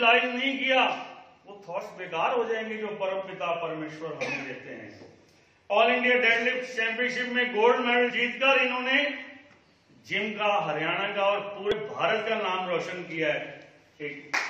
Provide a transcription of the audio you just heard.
नहीं किया वो थॉट्स बेकार हो जाएंगे जो परम पिता परमेश्वर हमें देते हैं ऑल इंडिया डेडलिफ्ट चैंपियनशिप में गोल्ड मेडल जीतकर इन्होंने जिम का हरियाणा का और पूरे भारत का नाम रोशन किया है एक